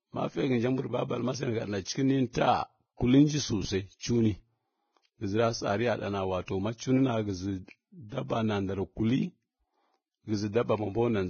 ma fə hənja mbwi rə baballəna sai nə ha ɗa na cəghə nja ‘ta kullənji sosai cuni həʒəra sa rə ya ɗa na wato ma cunə na həʒa ɗaba na ndawi kulki həʒə daba ‘ma bo na